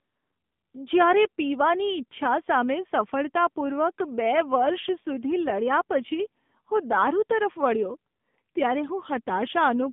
જ્યારે પીવાની ઇચ્છા સામે સફળતાપૂર્વક બે વર્ષ સુધી લડ્યા પછી હું દારૂ તરફ વળ્યો ત્યારે હું હતાશા